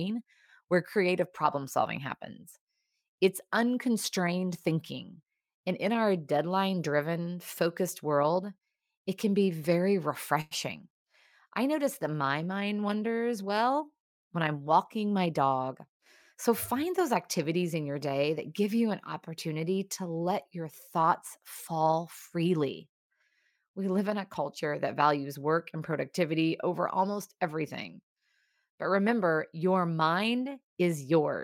where creative problem solving happens. It's unconstrained thinking. And in our deadline driven, focused world, it can be very refreshing. I notice that my mind wonders, well, when I'm walking my dog. So find those activities in your day that give you an opportunity to let your thoughts fall freely. We live in a culture that values work and productivity over almost everything. But remember, your mind is yours.